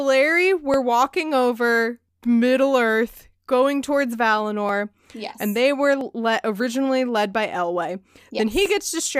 teleri were walking over middle earth going towards valinor yes and they were le- originally led by elwë yes. then he gets